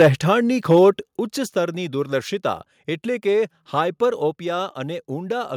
રહેઠાણની ખોટ, ઉચ્ચ સ્તરની દૂરદર્શિતા એટલે કે હાયપરઓપિયા અને ઊંડા